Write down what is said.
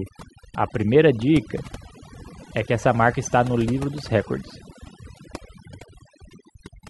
a primeira dica é que essa marca está no livro dos recordes.